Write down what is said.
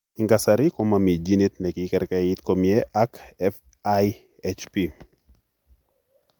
Eng' kasarii komomii genit nekikekerkeit komyee ak FIHP